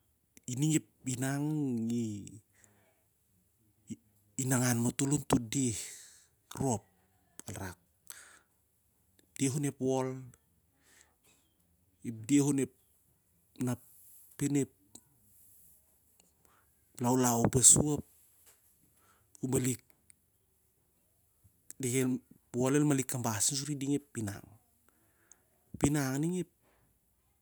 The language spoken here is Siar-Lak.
Iring ep iriang i mangan matol on to deh rop el rak. Deh onp wol, deh onep peh nep laulau pasu ap ku maolik, dekel, ep wol el malik kabah sah suri ding ep inang. Ep inang ning ep